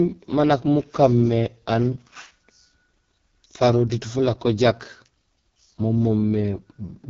ma nak mukaan mé aan farool diit fulako jaak mo moomé: